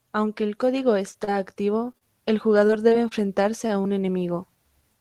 Aunque el código está activo, el jugador debe enfrentarse a un enemigo.